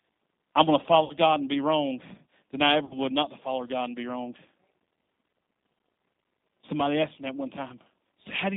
I'm going to follow God and be wrong than I ever would not to follow God and be wrong. Somebody asked me that one time. So how do